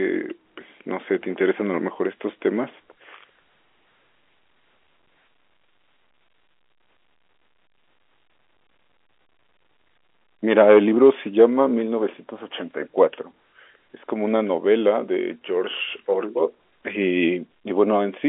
que, pues, no sé, te interesan a lo mejor estos temas. Mira, el libro se llama 1984. es como una novela de George Orwell y, y bueno, en